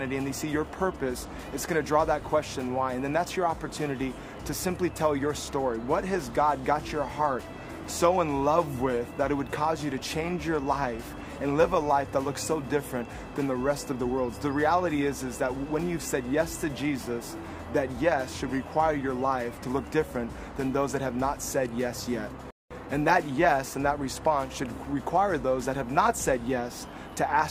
and they see your purpose, it's going to draw that question why. And then that's your opportunity to simply tell your story. What has God got your heart so in love with that it would cause you to change your life and live a life that looks so different than the rest of the world's. The reality is is that when you've said yes to Jesus, that yes should require your life to look different than those that have not said yes yet. And that yes and that response should require those that have not said yes to ask